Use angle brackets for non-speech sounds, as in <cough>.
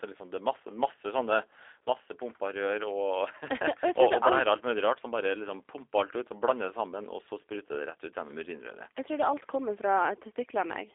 det, liksom, det er masse, masse, sånne masse pumpa <laughs> og, og, og blærer alt mulig rart som bare liksom pumper alt ut og blander det sammen, og så spruter det rett ut gjennom urinrøret. Jeg tror det alt kommer fra testiklene, jeg.